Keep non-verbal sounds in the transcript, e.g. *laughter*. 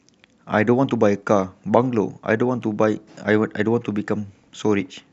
I don't want to buy a car bungalow I don't want to buy I *unintelligible* I don't want to become so rich